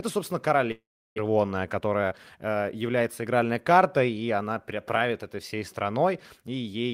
Это, собственно, королева червонная, которая э, является игральной картой, и она правит этой всей страной, и ей